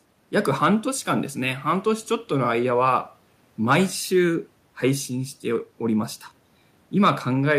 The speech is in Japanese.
約半年間ですね、半年ちょっとの間は、毎週配信しておりました。今考え